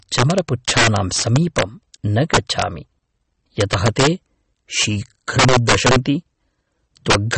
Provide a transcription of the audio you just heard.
चमरपुच्छानां समीपं न गच्छामि यतः ते शीघ्रं दशन्ति,